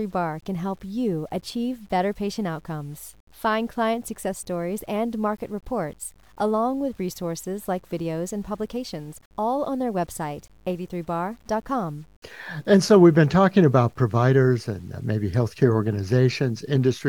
83Bar can help you achieve better patient outcomes. Find client success stories and market reports along with resources like videos and publications, all on their website, 83bar.com. And so we've been talking about providers and uh, maybe healthcare organizations, industry